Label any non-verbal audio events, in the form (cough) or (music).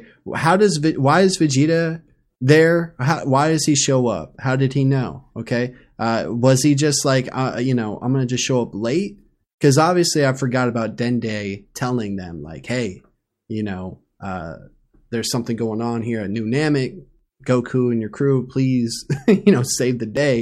how does why is Vegeta there? How, why does he show up? How did he know? Okay, uh, was he just like uh, you know I'm gonna just show up late? Because obviously I forgot about Dende telling them like, hey, you know, uh, there's something going on here at New Namek. Goku and your crew, please, (laughs) you know, save the day.